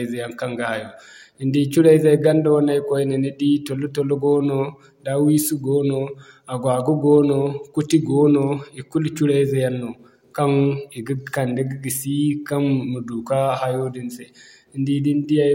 yaŋ kaŋ ga hayo. Ni di curaizey ganda waney koyne ni di Tolo-tolo goono, Dawisu goono, Agwa-gwa goono, Kuti goono, ikulu curaize yaŋ no. Kaŋ i ga kande ka gisi, kaŋ i ma du ka hayo din se. Ni di da ni diyay